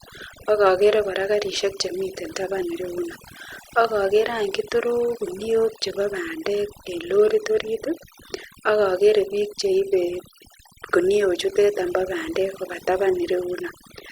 akore Koraa karishek chemiten taban ireyuno ak okere any kituru kuniok chebo pandek en lorit orit tii ak okere bik cheibe kiniok chuton bo pandek koba taban ireyuno.